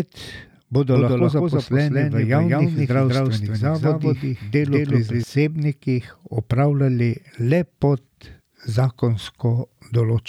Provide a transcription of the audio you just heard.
bodo lahko zaposleni v javnih zdravstvenih zavodih delo pri zasebnikih opravljali le pod zakonsko